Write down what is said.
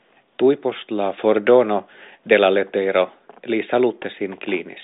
Tuj post la fordono de la letero li salute sin klinis.